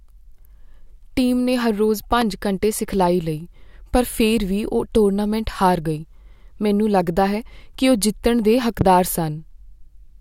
team ਨੇ ਹਰ ਰੋਜ਼ ਪੰਜ ਘੰਟੇ ਸਿਖਲਾਈ ਲਈ ਪਰ ਫਿਰ ਵੀ ਉਹ ਟੂਰਨਾਮੈਂਟ ਹਾਰ ਗਈ ਮੈਨੂੰ ਲੱਗਦਾ ਹੈ ਕੀ ਉਹ ਜਿੱਤਣ ਦੇ ਹੱਕਦੋਂਾਰ ਸਨ